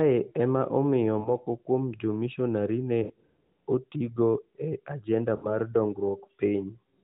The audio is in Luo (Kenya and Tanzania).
ema omiyo moko kwom jomishonari ne otii go e ajenda mar dongruok piny.